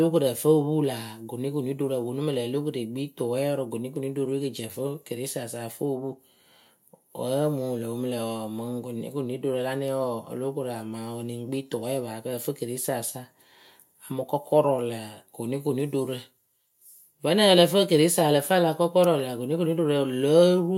lóo koru ǝ fɨ o puu lä gʊnʊkʊnɩ ɖorǝ wɨ ponu mɨ lǝ̈ o lo koru ekpii tʊwɛɛwǝ rɨ gʊnɩkʊnɩrorǝ we kɨ eci keresayǝ sa ǝ fɨ o puu vǝ́ nɨŋ ǝ lǝ fɨ keresayǝ ǝ lǝ fɨ a la kɔkɔrʊ lä gʊnɩkʊnɩrorǝ wɨ lóo ru